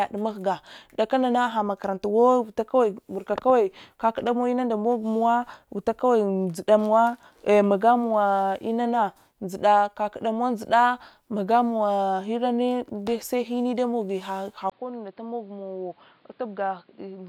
yadmahga dakanana hadmakarantawo warka kawai kakdamowa inunda mokmowo ai magamowa inana njida kakdamowa njida magamowa hirani se hinne tamoi hakonnuwunde tamag mowo tubga njida